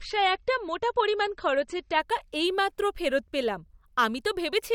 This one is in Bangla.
ব্যবসায় একটা মোটা পরিমাণ খরচের টাকা এইমাত্র ফেরত পেলাম, আমি তো ভেবেছিলাম